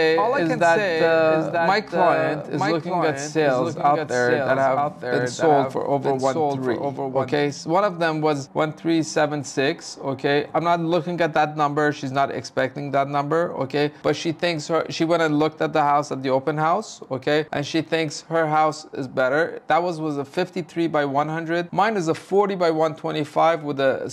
all I can say is that uh, my client is looking at sales out there that have been sold for over one three okay? So one of them was 1376, okay? I'm not looking at that number. She's not expecting that number, okay? But she thinks her, she went and looked at the house at the open house, okay? And she thinks her house is better. That was, was a 53 by 100. Mine is a 40 by 125 with a